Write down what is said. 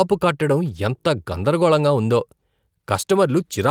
కట్టడం ఎంత గందరగోళంగా ఉందో, కస్టమర్లు